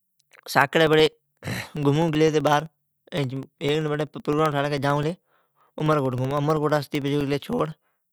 ساکڑی بڑی گھمون گلی ھتی باغ۔ بڑی پروگرام ٹھالا گلی امر کوٹ ائین امرکوٹاس گلی چھوڑ